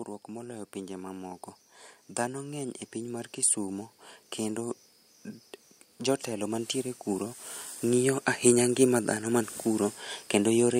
dongruok moloyo pinje mamoko. Dhano ng'eny e piny mar Kisumo kendo jotelo mantiere kuro, ng'iyo ahinya ngima dhano man kuro, kendo yoregi